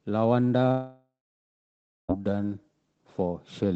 Lawanda Udon for Shirlie